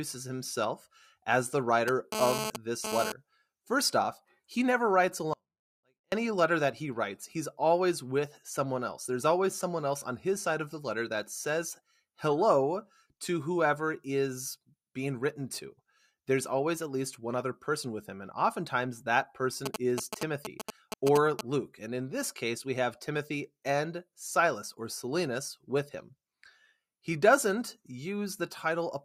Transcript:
himself as the writer of this letter. First off, he never writes alone. any letter that he writes, he's always with someone else. There's always someone else on his side of the letter that says hello to whoever is being written to. There's always at least one other person with him, and oftentimes that person is Timothy or Luke. And in this case, we have Timothy and Silas or Silvanus with him. He doesn't use the title